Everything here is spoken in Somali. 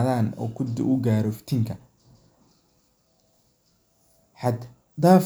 ukunta u garo iftinka xad dafka